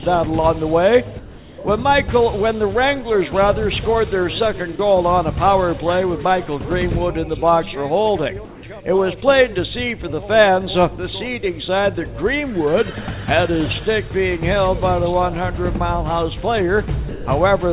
that along the way. When Michael, when the Wranglers rather scored their second goal on a power play with Michael Greenwood in the box for holding, it was plain to see for the fans on the seating side that Greenwood had his stick being held by the 100 mile house player. However,